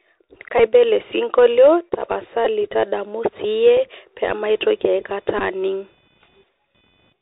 kaiba ele singolio tapasali tadamu siiyie pee maitoki aikata aining'